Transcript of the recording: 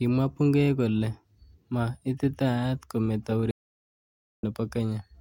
Kimwa Bungei kole ma ititaat kometo nebo Kenya.